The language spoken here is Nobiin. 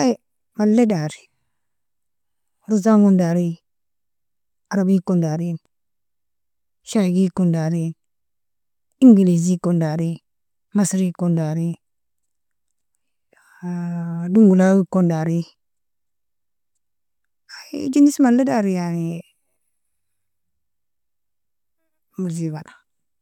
malle dari rotan gon dari, arabi kon darin, shaigi kon dari, ingilizi kon dari, masri kon dari, dongolawi kon dari ayy jiniss malle dari yani muzigalaa,